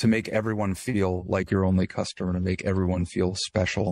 to make everyone feel like your only customer, to make everyone feel special.